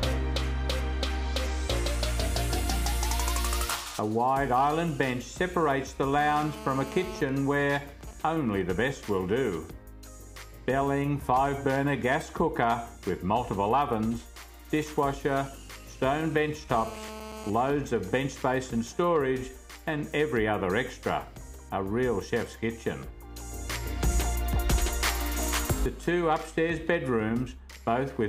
A wide island bench separates the lounge from a kitchen where only the best will do. Belling five burner gas cooker with multiple ovens, dishwasher, stone bench tops, loads of bench space and storage, and every other extra. A real chef's kitchen. The two upstairs bedrooms, both with